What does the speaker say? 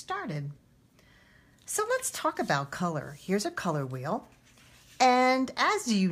started. So let's talk about color. Here's a color wheel. And as you